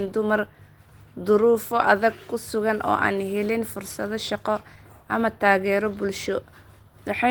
dumar duruufo adag ku sugan oo aan helin fursado shaqo ama taageero bulsho. Waxay